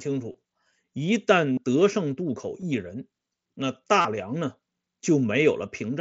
清楚，一旦德胜渡口一人，那大梁呢就没有了屏